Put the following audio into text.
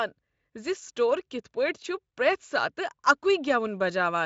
ز سٹور کتھ پٲٹھۍ چھ پرٛیتھ ساتہٕ اکُے گٮ۪ون بجاوان۔